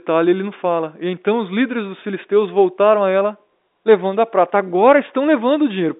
detalhe ele não fala. E então os líderes dos filisteus voltaram a ela levando a prata. Agora estão levando o dinheiro.